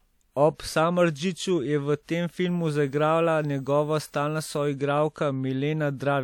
Ob Samardžiću je v tem filmu zaigrala njegova stalna soigralka Milena Dravić.